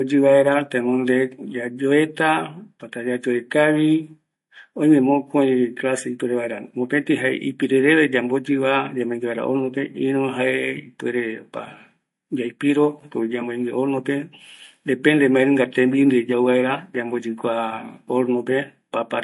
vaera, tenonde oyeyoeta, yayoekavi, oime mokoi oyeapo vaera, mopetï jae ipirereve yamboyɨva, ñañono vaera hornope, iru jae yaipiro, jokogui yamboingue hornope, depende mbaenunga tembiu ndive yauvaera yamboyɨ kua papareta,